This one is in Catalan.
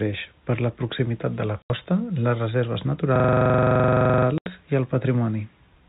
creix, per la proximitat de la costa, les reserves naturals i el patrimoni.